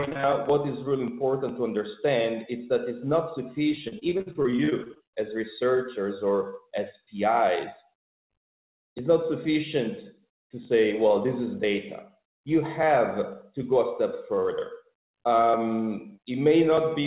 right now, what is really important to understand is that it's not sufficient, even for you as researchers or as PIs, it's not sufficient to say, well, this is data. You have to go a step further. Um, it may not be